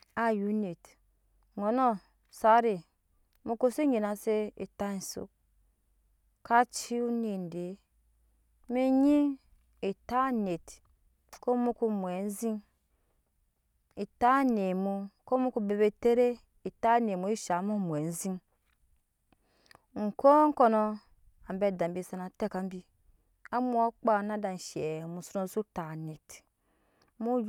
Ayu onet ŋono sava mu ko si nyina se etai ezut ka ci yu onet de mi nyi etap anet ko moko mwe aziŋ etap anet mu ko muko bebe tee etap anet mu ezhaŋ mu mwe aziŋ okolkɔnɔ be adabi sana teka bi amwo kpara nada zhe mu zo no se tap amet muya